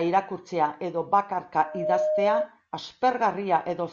irakurtzea edo bakarka idaztea, aspergarria edo